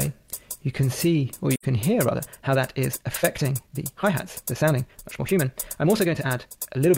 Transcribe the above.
way, you can see, or can hear rather, how that is affecting the hi-hats. They're sounding much more human. I'm also going to add a little